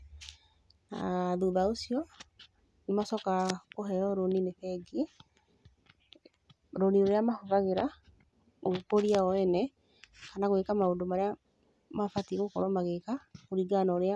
Na thutha ũcio, nĩ macokaga kũheeo rũni nĩ bengi, rũni rũrĩa mahũthagĩra gwĩkũria o ene, kana gwĩka maũndũ marĩa mabatiĩ gũkorwo magĩĩka kũringana na ũrĩa